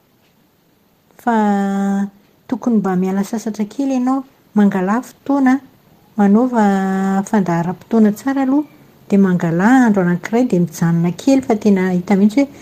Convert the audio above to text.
Fa tokony mba miala sasatra kely ianao. Mangalà fotoana an, manaova fandaharam-potoana tsara aloha, dia mangalà andro anakiray dia mijanona kely fa tena mihitsy hoe